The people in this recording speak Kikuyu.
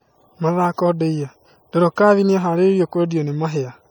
(Mathako Ndeiya) Dorokathi nĩaharĩirio kwendio nĩ Mahia.